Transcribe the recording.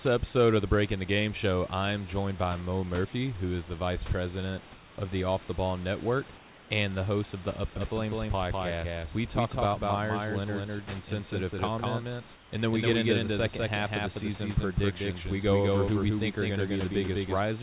episode of the Break in the Game show, I'm joined by Mo Murphy, who is the vice president of the Off the Ball Network and the host of the Up in Flames podcast. We talk about Meyers Leonard's insensitive comments, and then we get into the second half of the season predictions. We go over who we think are going to be the biggest risers